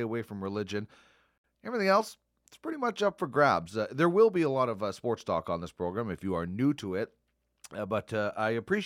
away from religion. Everything else, it's pretty much up for grabs. Uh, there will be a lot of uh, sports talk on this program if you are new to it, uh, but uh, I appreciate